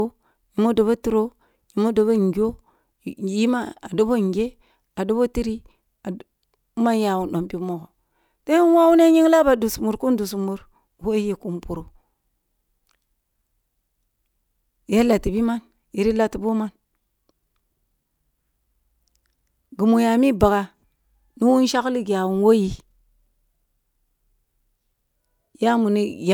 dobeh tiro mu dobeh ngyo yima a doboh nge, a doboh tiri man yawan pib mogoh yirin wawu ba nyigh a ba dusu mut kun dusu met ko yen kun puru, ya lattibi man? Yiri lattibo man? Gum yami bagga mun shagli gyawun wwoyi ya wuni